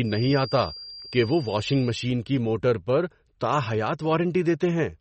نہیں آتا کہ وہ واشنگ مشین کی موٹر پر تاحیات وارنٹی دیتے ہیں۔